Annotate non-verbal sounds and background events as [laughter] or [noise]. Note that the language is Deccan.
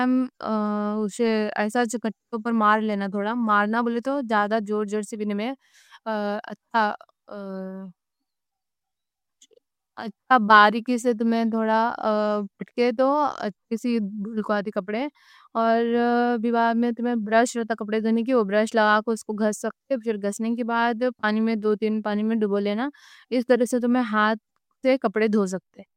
ٹائم ایسا چکٹّوں پر مار لینا، تھوڑا [hesitation] مارنا بولے تو۔ جادہ زور سے بھی نہیں، اچھا [hesitation] باریکی سے تمہیں تھوڑا۔ پٹکے تو اچھے سے دھلک ہو سکتے ہیں۔ اور برش ہوتا کپڑے دھونے کی، اس کو گھس لینا، گھسنے کی بعد دو تین بار پانی میں ڈبو لینا اچھے سے۔ اس طرح سے تم اچھے سے کپڑے دھو سکتے۔